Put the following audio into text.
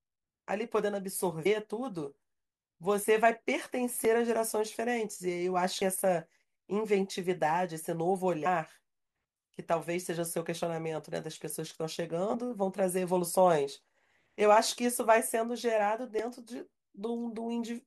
ali podendo absorver tudo, você vai pertencer a gerações diferentes. E eu acho essa inventividade, esse novo olhar, que talvez seja o seu questionamento, né, das pessoas que estão chegando, vão trazer evoluções eu acho que isso vai sendo gerado dentro de, do, do, indi-